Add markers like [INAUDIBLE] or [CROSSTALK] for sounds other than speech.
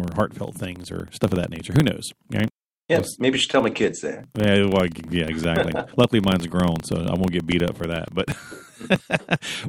heartfelt things or stuff of that nature. Who knows? Right. Yes, maybe you should tell my kids that. Yeah, well, yeah, exactly. [LAUGHS] Luckily, mine's grown, so I won't get beat up for that. But [LAUGHS]